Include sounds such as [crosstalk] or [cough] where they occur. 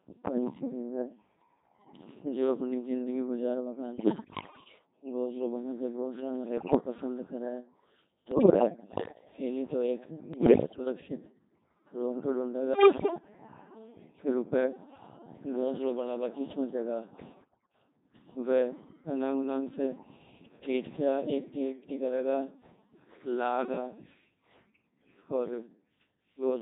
पंछी रेवे जे आफ़नो जीवन बिता बा करने [noise] पेड़ पे घोंसलों बना में रेबो पसंद करे। फैली तो वे बढ़िया सुरक्षित रुखड़ो ढूंढेगा [noise] फेर ऊपे घोंसलों बना बा की सोचेंगा। वे अनंग उनंग से ठिठकिया इक्टी वेकटी करेगा, लागा ओर घोंसलों